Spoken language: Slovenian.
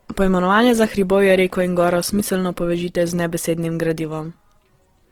Poimenovanja za hribovje, reko in goro smiselno poveži z nebesednim gradivom.